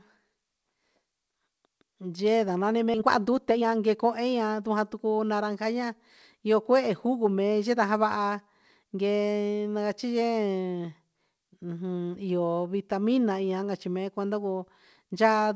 yee nda me me cuaha ndute ian gui cohi ian jatu cuu naranja iyo cuehe jugo mee ye nda javaha guee maa chi yee ujun io vitamina ian cachi mee cua ndivɨ yaa